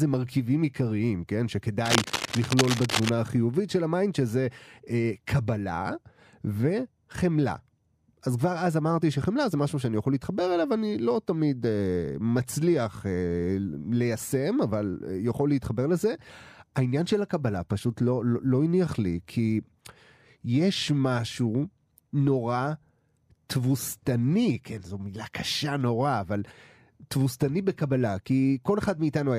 מרכיבים עיקריים, כן? שכדאי לכלול בתזונה החיובית של המיינד, שזה אה, קבלה וחמלה. אז כבר אז אמרתי שחמלה זה משהו שאני יכול להתחבר אליו, אני לא תמיד אה, מצליח אה, ליישם, אבל אה, יכול להתחבר לזה. העניין של הקבלה פשוט לא, לא, לא הניח לי, כי יש משהו נורא תבוסתני, כן, זו מילה קשה נורא, אבל תבוסתני בקבלה, כי כל אחד מאיתנו